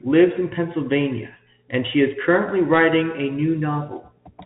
lives in Pennsylvania and he is currently writing a new novel.